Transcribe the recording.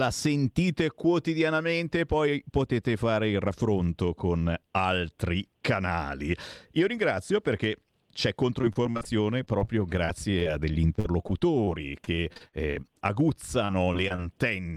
sentite quotidianamente, poi potete fare il raffronto con altri canali. Io ringrazio perché c'è controinformazione proprio grazie a degli interlocutori che eh, aguzzano le antenne,